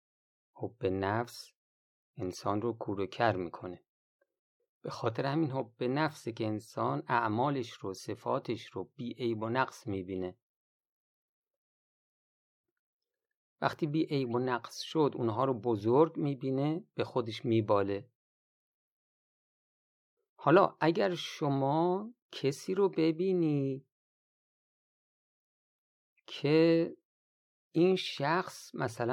حب نفس انسان رو کوروکر میکنه به خاطر همین حب نفسه که انسان اعمالش رو صفاتش رو بی عیب و نقص میبینه وقتی بی و نقص شد اونها رو بزرگ میبینه به خودش میباله حالا اگر شما کسی رو ببینی که این شخص مثلا